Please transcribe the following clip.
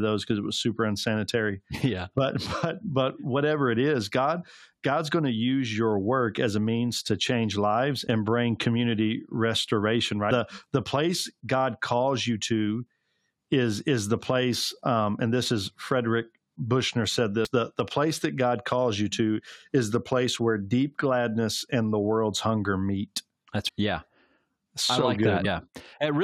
those because it was super unsanitary. Yeah. But but but whatever it is, God God's going to use your work as a means to change lives and bring community restoration, right? The the place God calls you to is is the place um, and this is Frederick Buechner said this the, the place that God calls you to is the place where deep gladness and the world's hunger meet. That's Yeah. So I like good, that. Yeah. It